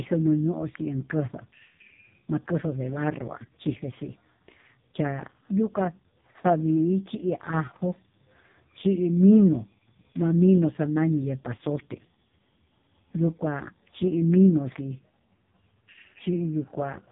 noñuxi makoxoa makoxoa de barro ndeci cha'a yuká xavichí yi'á, ñiminuu manino xamani epazoté yuu kua chimino xi'i xinyukua